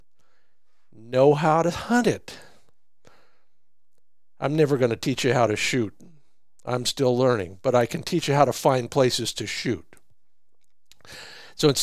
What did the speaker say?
know how to hunt it. I'm never going to teach you how to shoot. I'm still learning, but I can teach you how to find places to shoot. So